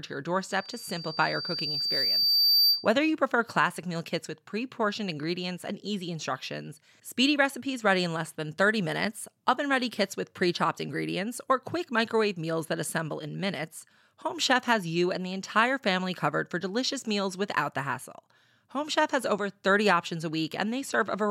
to your doorstep to simplify your cooking experience. Whether you prefer classic meal kits with pre portioned ingredients and easy instructions, speedy recipes ready in less than 30 minutes, oven ready kits with pre chopped ingredients, or quick microwave meals that assemble in minutes, Home Chef has you and the entire family covered for delicious meals without the hassle. Home Chef has over 30 options a week and they serve a